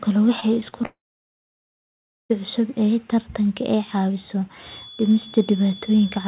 kale, waxay isku cusub ee taranka ay caawiso dhimista dhibaatooyinka caafimaadka.